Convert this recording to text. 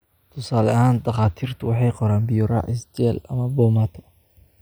Tusaale ahaan, takhaatiirtu waxay qoraan biyo raacis, jel, ama boomaato.